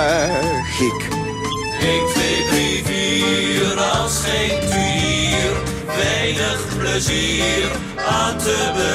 tragiek. 1, 2, 3, 4, plezier aan te